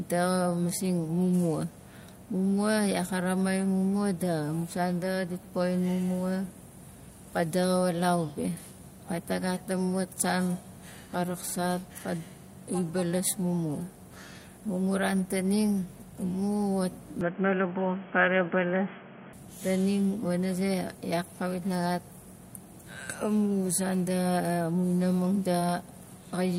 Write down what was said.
daxa masing mumua mumua yak a ramaing mumua xa daxa amusan daxa dit poxin mumua ka daxa walau be kait na gat amu wat san ka raaksat kait balas mumua ma mu ran tanin amu wat- matmalabuk kari ka balas tanin wana ze yak kawit na gat amu san daxa, amu inaxamang daxa xai zi